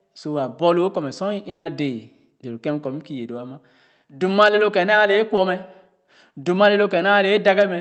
so a borloo kɔ me sor ina dɛɛ doo doo kèn m kɔ m kii do a ma dum a ale lo kèn naa le edage mɛ dum a